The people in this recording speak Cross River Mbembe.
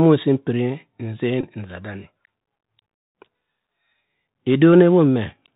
nmon si ipiri nzen nzadam edon ewop me